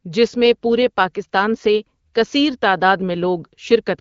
جس میں پورے پاکستان سے کثیر تعداد میں لوگ شرکت